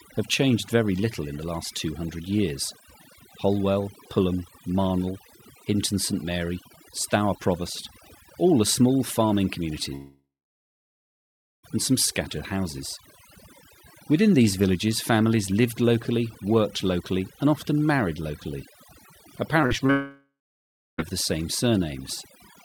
have changed very little in the last 200 years. Holwell, Pulham, Marnhull, Hinton St Mary, Stour Provost, all are small farming communities and some scattered houses. Within these villages, families lived locally, worked locally, and often married locally. A parish of the same surnames